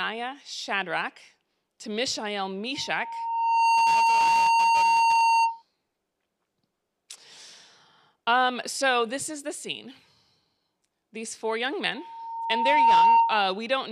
Shadrach, to Mishael, Meshach, to Azariah, Abednego. Um, so this is the scene. These four young men and they're young. Uh, we don't